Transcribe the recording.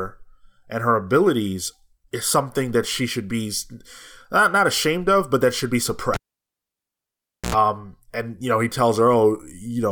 and her abilities is something that she should be not, not ashamed of, but that should be suppressed, Um, and you know, he tells her, "Oh, you know,